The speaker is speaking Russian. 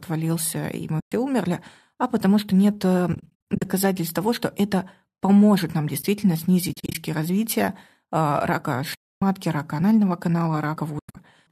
отвалился, и мы все умерли, а потому что нет э, доказательств того, что это поможет нам действительно снизить риски развития э, рака шейки матки, рака анального канала, рака вульвы.